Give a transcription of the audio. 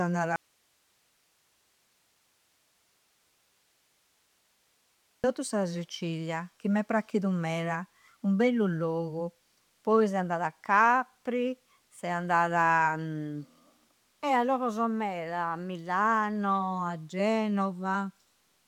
andada tottu sa Sicilia, chi m'è pracchidu meda. U bellu logu! Poi seo andada a Capri. Seo andada e a logoso meda. Milano, a Genova